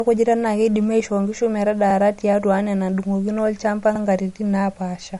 orkujita naa keidimi aishoo nkishu metadaata tiatwa enaa edung'okini olchampa nkatitin naapasha.